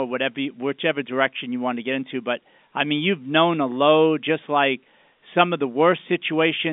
whatever, whichever direction you want to get into, but I mean, you've known a low just like some of the worst situations